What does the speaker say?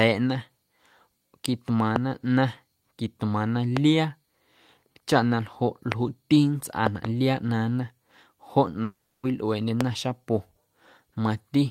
quitꞌmaaⁿna ꞌnaⁿ, quitꞌmaaⁿna liaa, chaꞌ na ljoꞌ ljuꞌti nntsꞌaanaꞌ liaa ꞌnaaⁿna joꞌ quiwilꞌueeꞌndyena xapo, mati